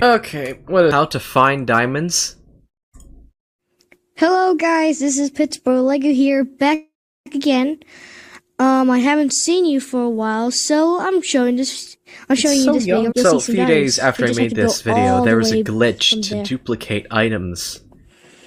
Okay, what? How to find diamonds? Hello, guys. This is Pittsburgh Lego here, back again. Um, I haven't seen you for a while, so I'm showing this I'll show it's you so this young. video. You'll so a few days after I made this video, there was a glitch to duplicate items,